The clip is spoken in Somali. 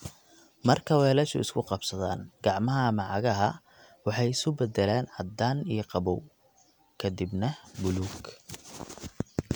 Marka weelashu isku qabsadaan, gacmaha ama cagaha waxay isu beddelaan caddaan iyo qabow, ka dibna buluug.